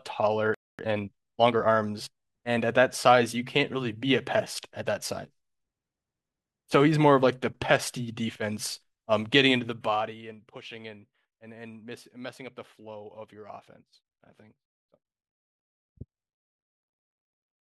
taller and longer arms, and at that size, you can't really be a pest at that size. So he's more of like the pesty defense, um, getting into the body and pushing and and and miss, messing up the flow of your offense, I think. So